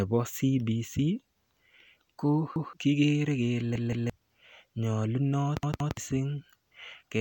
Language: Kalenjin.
nebo CBC ko kikere kele nyolunot missing